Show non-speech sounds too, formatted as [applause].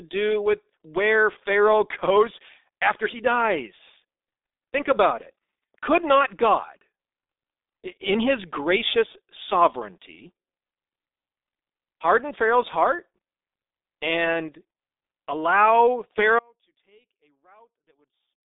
do with where Pharaoh [laughs] goes after he dies. Think about it. Could not God, in his gracious sovereignty, harden Pharaoh's heart and allow Pharaoh